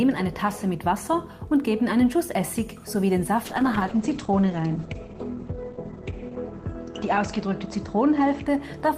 nehmen eine Tasse mit Wasser und geben einen Schuss Essig sowie den Saft einer halben Zitrone rein. Die ausgedrückte Zitronenhälfte darf